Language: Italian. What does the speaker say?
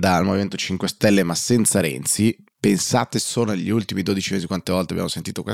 al Movimento 5 Stelle ma senza Renzi pensate solo negli ultimi 12 mesi quante volte abbiamo sentito